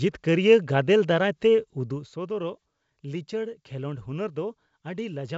ᱡᱤᱛᱠᱟᱹᱨᱤᱭᱟᱹ ᱜᱟᱫᱮᱞ ᱫᱟᱨᱟᱭᱛᱮ ᱩᱫᱚᱜ ᱥᱚᱫᱚᱨᱟᱜ ᱞᱤᱪᱟᱹᱲ ᱠᱷᱮᱞᱳᱰ ᱦᱩᱱᱟᱹᱨ ᱫᱚ ᱟᱹᱰᱤ